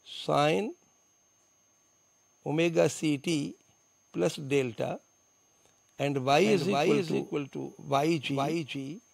sine omega ct plus delta and y is equal to yg